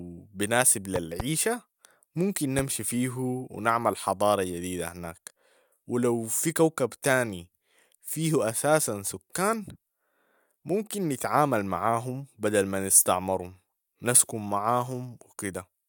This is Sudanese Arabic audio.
بناسب للعيشة ممكن نمشي فيو ونعمل حضارة جديدة هناك و لو في كوكب تاني فيو أساسا سكان ممكن نتعامل معاهم بدل ما نستعمرهم نسكن معاهم وكده.